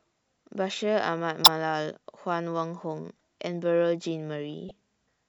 Bashir Ahmad Mallal Huang Wenhong and Beurel Jean Marie